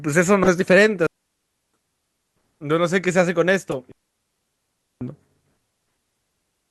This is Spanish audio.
pues eso no es diferente, o yo no sé qué se hace con esto. Y manejando.